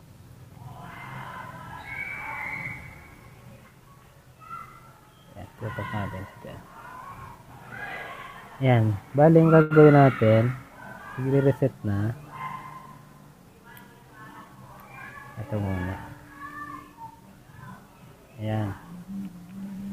Tapas natin siya. Ayan. Bali, yung gagawin natin, i-reset na. Ito muna. Ayan.